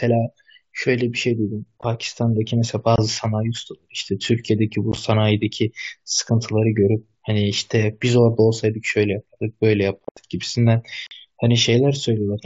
şöyle bir şey duydum. Pakistan'daki mesela bazı sanayi ustaları işte Türkiye'deki bu sanayideki sıkıntıları görüp hani işte biz orada olsaydık şöyle yapardık böyle yapardık gibisinden hani şeyler söylüyorlar.